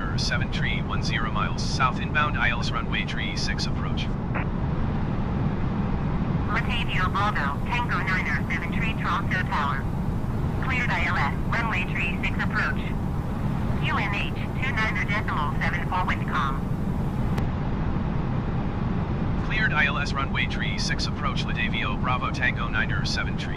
7 tree 10 miles south inbound ILS runway tree 6 approach. Lit Bravo Tango Niner 7 tree Tromso Tower. Cleared ILS runway tree 6 approach. QNH 29 decimal 7 forward com. Cleared ILS runway tree 6 approach Latavio Bravo Tango Niner 7 tree.